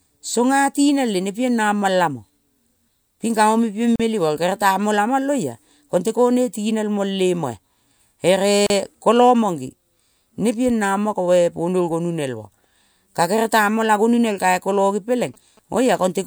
Songa tinel le nepieng namal amo. Ping kamo pieng meli mol kere tamo lamol oia konte ko ne tinel mole moa. Ere kolo monge nepieng nama koe puonol gonu nelmo. Ka kere tamo la gonu nel kai kolo ge peleng oia konte